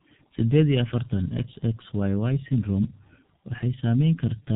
Sided iyo afartan, XXYY syndrome waxay saameyn kartaa